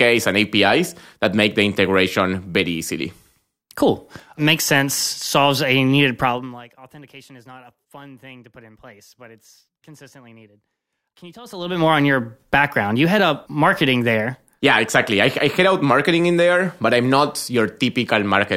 and APIs that make the integration very easily. Cool. Makes sense. Solves a needed problem like authentication is not a fun thing to put in place, but it's consistently needed. Can you tell us a little bit more on your background? You head up marketing there yeah, exactly. I, I head out marketing in there, but I'm not your typical marketer.